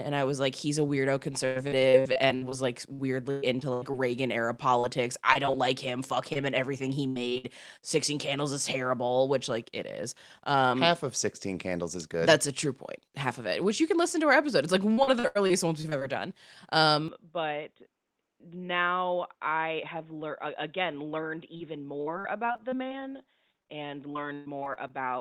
and I was like, he's a weirdo conservative and was like weirdly into like Reagan era politics. I don't like him. Fuck him and everything he made. 16 Candles is terrible, which like it is. Um, Half of 16 Candles is good. That's a true point. Half of it, which you can listen to our episode. It's like one of the earliest ones we've ever done. Um, but now I have learned again learned even more about the man and learned more about